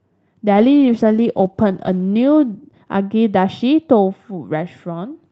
Dellie recently opened a new Agedashi Dofu restaurant